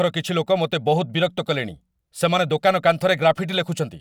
କିଛି ଲୋକ ମୋତେ ବହୁତ ବିରକ୍ତ କଲେଣି, ସେମାନେ ଦୋକାନ କାନ୍ଥରେ ଗ୍ରାଫିଟି ଲେଖୁଛନ୍ତି।